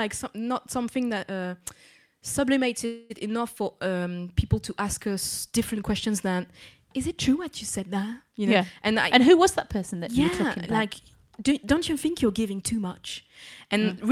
like some, not something that uh, sublimates it enough for um, people to ask us different questions than, is it true what you said there? You know? Yeah. And I, and who was that person that yeah, you were talking about? like. Do, not you think you're giving too much? And mm.